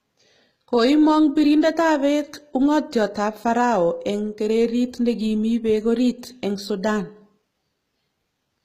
Koimong birindetab beek ung'otietab Pharaoh eng kererit ne kimi bek orit eng Sudan